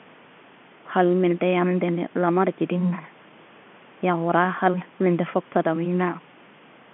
hal minde yamnde ninlamar jedinna, yam wura hal minde fokto doyina.